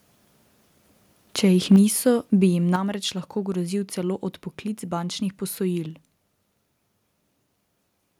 Če jih niso, bi jim namreč lahko grozil celo odpoklic bančnih posojil.